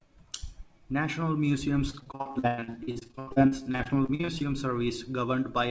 National Museums Scotland is Scotland's national museum service, governed by a